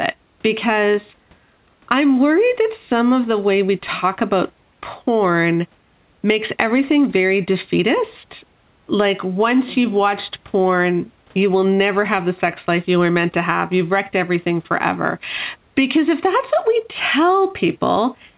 it because I'm worried that some of the way we talk about porn makes everything very defeatist. Like once you've mm-hmm. watched porn, you will never have the sex life you were meant to have. You've wrecked everything forever. Because if that's what we tell people,